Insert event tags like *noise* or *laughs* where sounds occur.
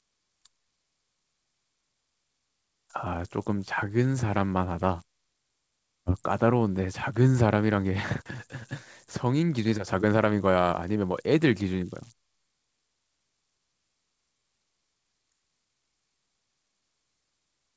아, 조금 작은 사람만 하다. 까다로운데, 작은 사람이란 게 *laughs* 성인 기준에서 작은 사람인 거야? 아니면 뭐 애들 기준인 거야?